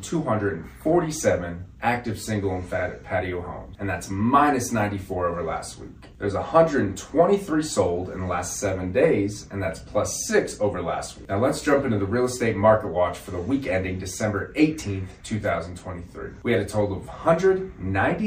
2,247 active single and fat patio home, and that's minus 94 over last week. There's 123 sold in the last seven days, and that's plus six over last week. Now let's jump into the real estate market watch for the week ending December 18th, 2023. We had a total of 196